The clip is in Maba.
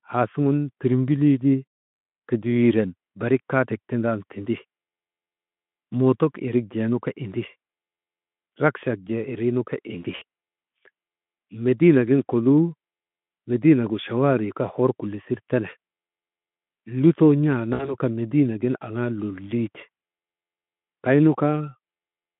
aasuŋun tirmbilii ju kedewiiren barik kaatek tindaanu windi, mootk irik jee nu kaa indi, rakchak jee nu kaa indi, medii negin koluu, mediinegu chawaarii kaa hor kulisir tene, lutoo n̰a naanu kaa mediinegin aŋaa lolii ti, kaynu kaa